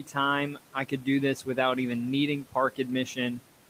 time I could do this without even needing park admission